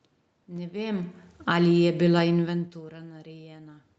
Ne vem, ali je bila inventura narejena.